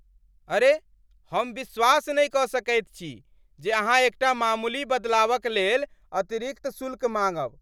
अरे, हम विश्वास नहि कऽ सकैत छी जे अहाँ एकटा मामूली बदलावक लेल अतिरिक्त शुल्क माङ्गब।